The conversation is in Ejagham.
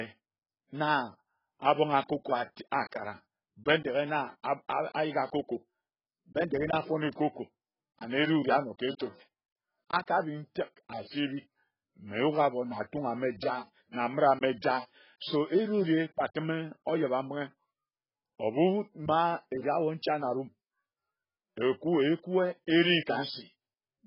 na abonga cocoa ati akaga Bendeghe na ayiya cocoa Bendeghe na afone cocoa anne ereh ere anor ke etere akabe ntik asiebik mme nyuk abor na tung ame jarr na ambid jarr so eyiri wure ekpatime ojebambinghe ebu wud ma ere abor ncha na arum eku ekui ere ka nsi